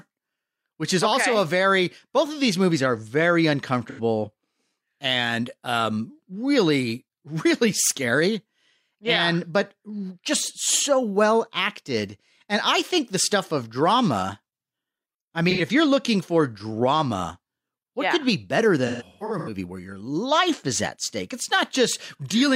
which is okay. also a very both of these movies are very uncomfortable and um, really really scary. Yeah. And but just so well acted. And I think the stuff of drama I mean, if you're looking for drama, what yeah. could be better than a horror movie where your life is at stake? It's not just dealing